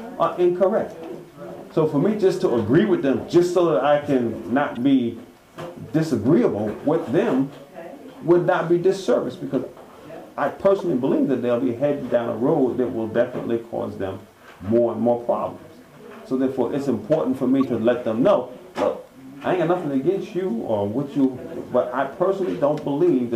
are incorrect. So for me just to agree with them just so that I can not be disagreeable with them would not be disservice because I personally believe that they'll be headed down a road that will definitely cause them more and more problems. So therefore, it's important for me to let them know, look, I ain't got nothing against you or what you, but I personally don't believe